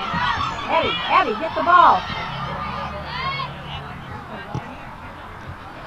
Abby, Abby, get the ball.